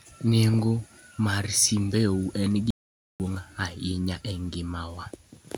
Nengo mar simbeu en duong' ahinya e ngimawa